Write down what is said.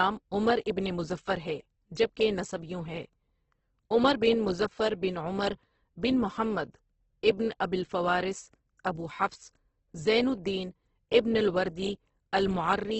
نام عمر ابن مظفر ہے جبکہ نسب یوں ہے عمر بن مظفر بن عمر بن محمد ابن ابی الفوارس، ابو حفص، زين الدين ابن الوردی المعرّی